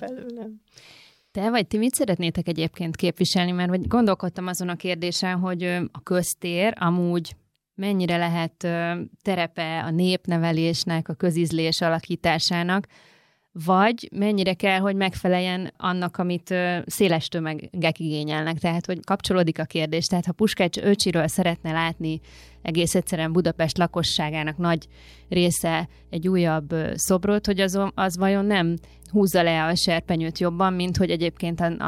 belőlem. Te vagy ti mit szeretnétek egyébként képviselni? Mert vagy gondolkodtam azon a kérdésen, hogy a köztér amúgy mennyire lehet terepe a népnevelésnek, a közizlés alakításának, vagy mennyire kell, hogy megfeleljen annak, amit széles tömegek igényelnek. Tehát, hogy kapcsolódik a kérdés. Tehát, ha Puskács öcsiről szeretne látni egész egyszerűen Budapest lakosságának nagy része egy újabb szobrot, hogy az, az vajon nem húzza le a serpenyőt jobban, mint hogy egyébként annak